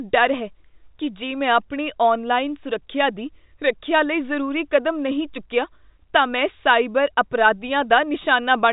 ਡਰ ਹੈ ਕੀ ਜੇ ਮੈਂ ਆਪਣੀ ਔਨਲਾਈਨ ਸੁਰੱਖਿਆ ਦੀ ਰੱਖਿਆ ਲਈ ਜ਼ਰੂਰੀ ਕਦਮ ਨਹੀਂ ਚੁੱਕਿਆ, ਤਾਂ ਮੈਂ ਸਾਈਬਰ ਅਪਰਾਧੀਆਂ ਦਾ ਨਿਸ਼ਾਨਾ ਬਣ